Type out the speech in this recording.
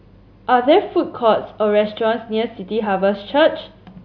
are there food courts or restaurants near City Harvest Church